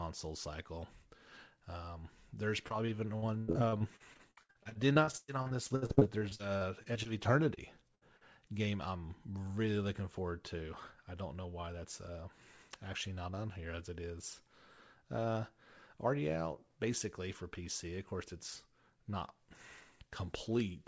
console cycle, um, there's probably even ones um, I did not see it on this list, but there's uh, Edge of Eternity game I'm really looking forward to. I don't know why that's uh, actually not on here as it is. Uh, already out basically for PC. Of course, it's not complete,